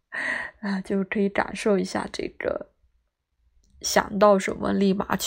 啊，就可以感受一下这个。想到什么，立马去